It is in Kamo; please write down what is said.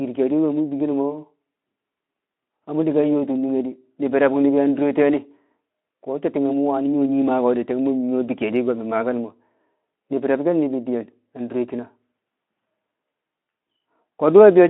dir ke̱e̱di̱ mu̱ bikkel mi̱ na mu̱ ka yo̱o̱ti̱n nunge di̱ ni̱bi̱ re̱bu̱ng ni̱bi̱ a dure te̱e̱ ni ko̱ ti̱ng mu̱ wani̱ nyu̱wo̱ nyii Maa ti̱ng mu̱ nyu̱wo̱ bi ke̱e̱di̱ ko̱ maake̱l mo̱. Ni̱bi̱ re̱bke̱l ni̱bi̱ diyen a dure ki̱na ko̱du̱ we̱ bi̱yo̱